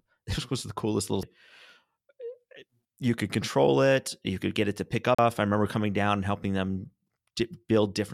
This was the coolest little It, you could control it. You could get it to pick up stuff. I remember coming down and helping them d- build different